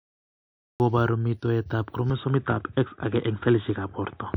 koboru mitoetab kromosomitab X age eng' selishekab borto.